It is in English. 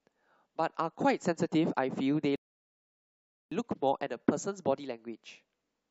but are quite sensitive I feel they look more at the person's body language